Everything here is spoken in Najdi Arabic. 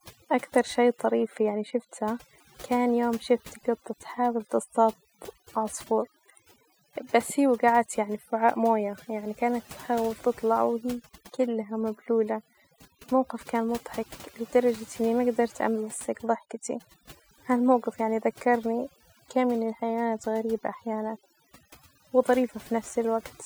أكث-أكثر شئ طريف يعني شفتة كان يوم شفت قطة تحاول تصطاد عصفور، بس وجعت يعني وعاء موية ،كانت تحاول تطلع وهي كلها مبلولة، الموقف كان مظحك لدرجة إني ما جدرت أمسك ظحكتي، كان موجف يعني ذكرني كم من الحاجات الغريبة أحيانا وطريبفة في نفس الوجت.